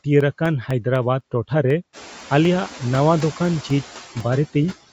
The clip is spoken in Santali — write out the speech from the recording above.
ᱪᱷᱟᱹᱴᱭᱟᱹᱨ ᱟᱠᱟᱱ ᱦᱟᱭᱫᱨᱟᱵᱟᱫᱽ ᱴᱚᱴᱷᱟᱨᱮ ᱟᱞᱮᱭᱟᱜ ᱱᱟᱶᱟ ᱫᱳᱠᱟᱱ ᱡᱷᱤᱡ ᱵᱟᱨᱮᱛᱤᱧ